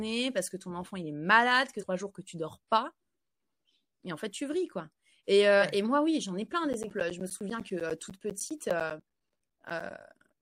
journée parce que ton enfant il est malade, que trois jours que tu dors pas. Et en fait, tu vris, quoi. Et, euh, et moi, oui, j'en ai plein des exemples. Je me souviens que euh, toute petite, euh,